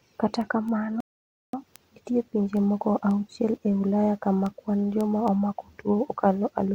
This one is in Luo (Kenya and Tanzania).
Kata kamano, nitie pinje moko auchiel e Ulaya kama kwan joma omako tuo okalo aluf